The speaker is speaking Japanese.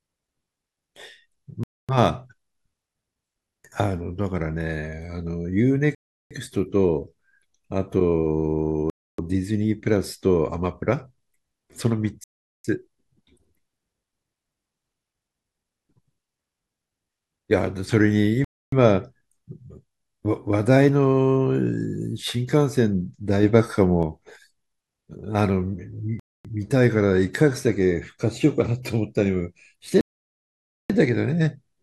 まあ、あの、だからね、あの、u ネクストと、あと、ディズニープラスとアマプラ、その3つ。いや、それに今、わ話題のえー新幹線大爆破も、あの、み見たいから一ヶ月だけ復活しようかなと思ったりもしてんだけどね。